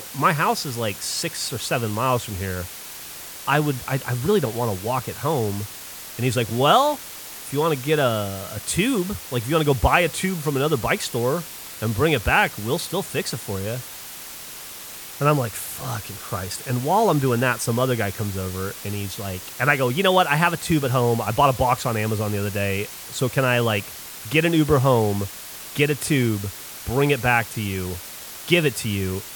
my house is like six or seven miles from here. I would. I, I really don't want to walk it home. And he's like, well if you want to get a, a tube, like if you want to go buy a tube from another bike store and bring it back, we'll still fix it for you. And I'm like, fucking Christ. And while I'm doing that, some other guy comes over and he's like, and I go, you know what? I have a tube at home. I bought a box on Amazon the other day. So can I like get an Uber home, get a tube, bring it back to you, give it to you,